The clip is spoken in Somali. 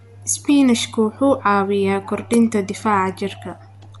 Isbinaashka wuxuu caawiyaa kordhinta difaaca jirka.